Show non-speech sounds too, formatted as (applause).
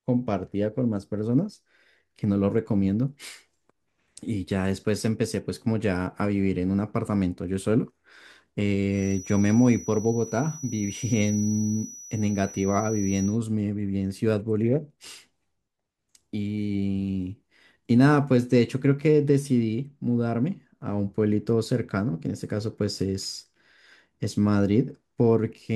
compartida con más personas, que no lo recomiendo. Y ya después empecé pues como ya a vivir en un apartamento yo solo. Eh, yo me moví por Bogotá, (laughs) viví en, en Engativá, viví en Usme, viví en Ciudad Bolívar. Y, y nada, pues de hecho creo que decidí mudarme a un pueblito cercano, que en este caso pues es, es Madrid, porque